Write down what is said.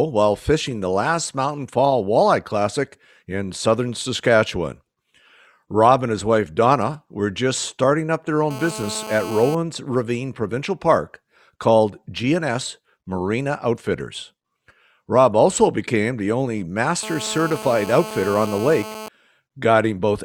while fishing the last Mountain Fall Walleye Classic in southern Saskatchewan. Rob and his wife Donna were just starting up their own business at Rowan's Ravine Provincial Park called G&S Marina Outfitters. Rob also became the only master certified outfitter on the lake guiding both